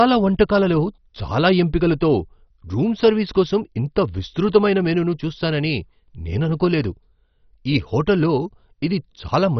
వంటకాలలో చాలా ఎంపికలతో రూం సర్వీస్ కోసం ఇంత విస్తృతమైన మెనూను చూస్తానని నేను అనుకోలేదు. ఈ హోటల్లో ఇది చాలా